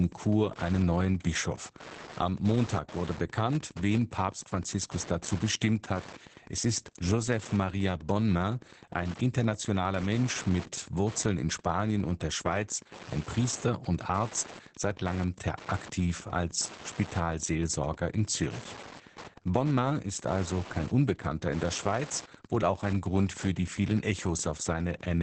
Chur einen neuen Bischof. Am Montag wurde bekannt, wen Papst Franziskus dazu bestimmt hat. Es ist Joseph Maria Bonmain, ein internationaler Mensch mit Wurzeln in Spanien und der Schweiz, ein Priester und Arzt, seit langem aktiv als Spitalseelsorger in Zürich. Bonmar ist also kein Unbekannter in der Schweiz, wohl auch ein Grund für die vielen Echos auf seine